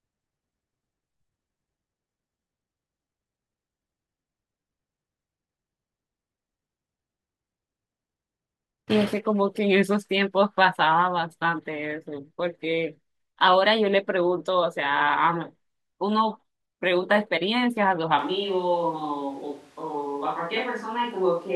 Y es que como que en esos tiempos pasaba bastante eso, porque ahora yo le pregunto, o sea, a- uno pregunta experiencias a los amigos o, o- o a cualquier persona y como